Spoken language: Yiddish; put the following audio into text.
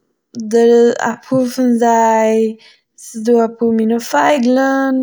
דע- אפאהר פון זיי ס'דא אפאהר מינע פייגלן